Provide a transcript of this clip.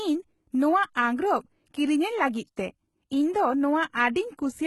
ᱤᱧ ᱱᱚᱣᱟ ᱟᱸᱜᱨᱚᱯ ᱠᱤᱨᱤᱧᱟᱹᱧ ᱞᱟᱹᱜᱤᱫ ᱛᱮ, ᱤᱧ ᱫᱚ ᱱᱚᱣᱟ ᱟᱹᱰᱤᱧ ᱠᱩᱥᱤᱭᱟᱠᱟᱫ